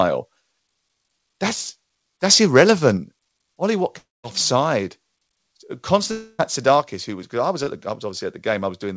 that's that's irrelevant ollie watkins offside constantine hatzidakis who was because i was at the i was obviously at the game i was doing